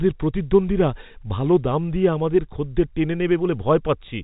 প্রতিদ্বন্দ্বীরা ভালো দাম দিয়ে আমাদের খদ্দের টেনে নেবে বলে ভয় পাচ্ছি।